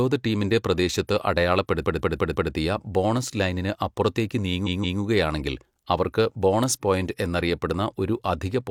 ടീമിന്റെ പ്രദേശത്ത് അടയാളപ്പെടുത്തിയ ബോണസ് ലൈനിന് അപ്പുറത്തേക്ക് നീങ്ങുകയാണെങ്കിൽ, അവർക്ക് ബോണസ് പോയൻറ് എന്നറിയപ്പെടുന്ന ഒരു അധിക